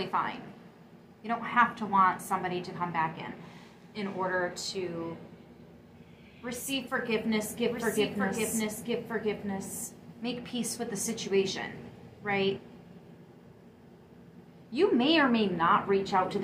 fine. You don't have to want somebody to come back in in order to receive forgiveness, give forgiveness, make peace with the situation, right? You may or may not reach out to